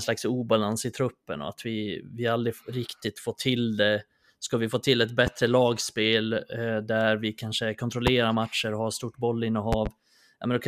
slags obalans i truppen och att vi, vi aldrig riktigt får till det Ska vi få till ett bättre lagspel eh, där vi kanske kontrollerar matcher och har stort bollinnehav, ja, men då